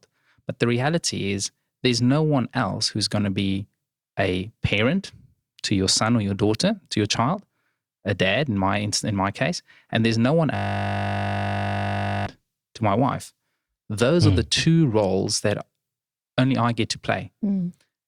But the reality is, there's no one else who's going to be a parent, to your son or your daughter, to your child, a dad in my in my case, and there's no one to my wife. Those mm. are the hmm. two roles that only I get to play. Mm.